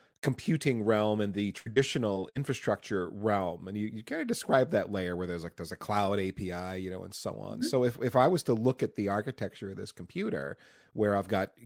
computing realm and the traditional infrastructure realm. And you, you kind of describe that layer where there's like there's a cloud API, you know, and so on. Mm-hmm. So if, if I was to look at the architecture of this computer where I've got